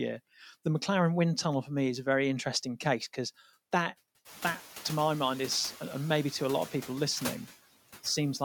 year. The McLaren wind tunnel for me is a very interesting case because that that to my mind is, and maybe to a lot of people listening, seems